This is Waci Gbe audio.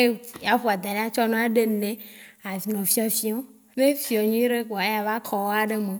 a ƒo adã nɛ tsɔ ɖe nu, avi nɔ fiɔfiɔ. Ne efiɔ nyuiɖe kpoa eya va kɔ wɔa ɖe me